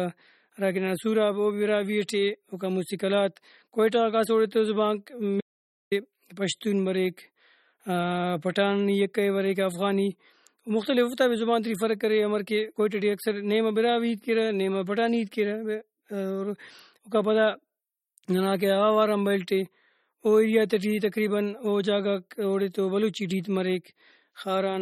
ہراکہ سوراب او بھی براہوئی اٹے اوکان مُستی قلات کوئٹہ غا کاسہ اوڑے تو زبانک اوڑے پشتون بریک پٹھانی یکہ بریک افغانی مختلف اوفتا بھی زبان تے ٹی فرق امر کہ اکثر نیمہ براہوئی ہیت کیرہ نیمہ پٹھانی ہیت کیرہ اور اوکا پدا ننا کہ آواران بیلٹ اے او ایریا تے ٹی تقریباً او جاگہ غاک اوڑے تو بلوچی ٹی ہیت مریک خاران